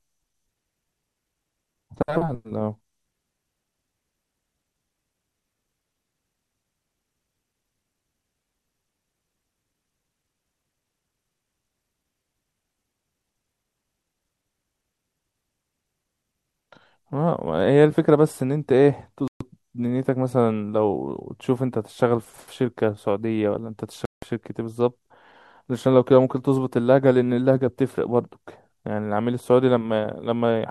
طبعا اه آه، هي الفكرة بس ان انت ايه تظبط دنيتك مثلا لو تشوف انت هتشتغل في شركة سعودية ولا انت هتشتغل في شركة ايه بالظبط علشان لو كده ممكن تظبط اللهجة لان اللهجة بتفرق برضك يعني العميل السعودي لما لما